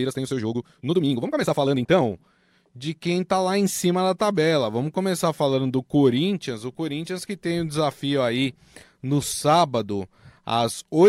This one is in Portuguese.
tem o seu jogo no domingo. Vamos começar falando então de quem tá lá em cima da tabela. Vamos começar falando do Corinthians. O Corinthians que tem o um desafio aí no sábado às